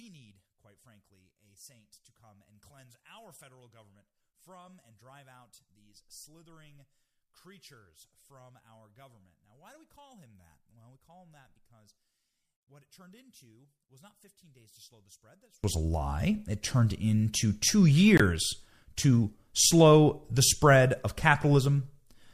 need, quite frankly, a saint to come and cleanse our federal government from and drive out these slithering creatures from our government. Now, why do we call him that? Well, we call him that because what it turned into was not 15 days to slow the spread. This was a lie. It turned into two years to slow the spread of capitalism,